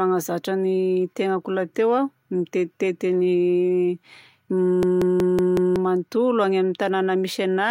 manazatra ny tenako lahateo aho mitetitety ny Mananjary manontolo, agny amin'ny tanagna misy anay.